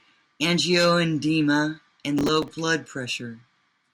angioedema and low blood pressure.